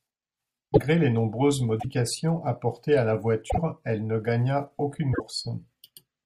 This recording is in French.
Malgré les nombreuses modifications apportées à la voiture, elle ne gagna aucune course.